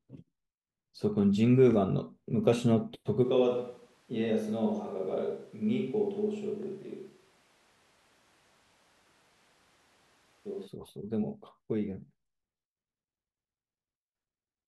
そこの神宮岩の昔の徳川家康のお墓がある。日光東照宮っていう。そうそうそう。でも、かっこいいよね。